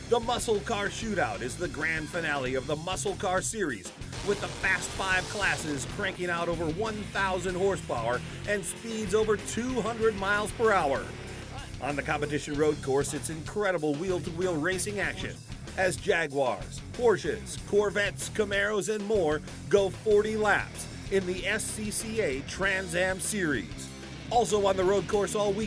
The Muscle Car Shootout is the grand finale of the Muscle Car Series, with the Fast 5 classes cranking out over 1,000 horsepower and speeds over 200 miles per hour. On the competition road course, it's incredible wheel to wheel racing action as Jaguars, Porsches, Corvettes, Camaros, and more go 40 laps in the SCCA Trans Am Series. Also on the road course all